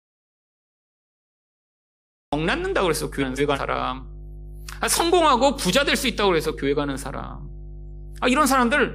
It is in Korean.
병 낫는다 아, 그래서 교회 가는 사람. 성공하고 부자 될 수 있다고 그서 교회 가는 사람. 이런 사람들